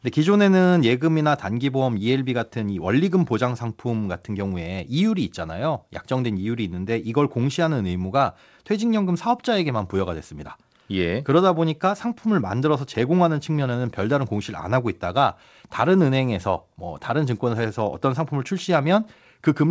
근데 기존에는 예금이나 단기보험, ELB 같은 이 원리금 보장 상품 같은 경우에 이율이 있잖아요. 약정된 이율이 있는데 이걸 공시하는 의무가 퇴직연금 사업자에게만 부여가 됐습니다. 예. 그러다 보니까 상품을 만들어서 제공하는 측면에는 별다른 공시를 안 하고 있다가 다른 은행에서 뭐 다른 증권사에서 어떤 상품을 출시하면 그